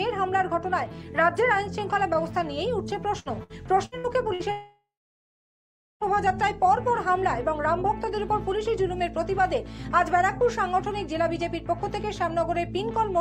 ফের হামলার ঘটনায় রাজ্যের আইন শৃঙ্খলা ব্যবস্থা নিয়েই উঠছে প্রশ্ন প্রশ্নের মুখে পুলিশের শোভাযাত্রায় পরপর হামলা এবং রামভক্তদের উপর পুলিশি জুলুমের প্রতিবাদে আজ ব্যারাকপুর সাংগঠনিক জেলা বিজেপির পক্ষ থেকে শ্যামনগরের পিনকল মোড়